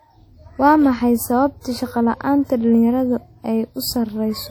Waa maxay sababta shaqo la'aanta dhalinyaradu ay u sarayso?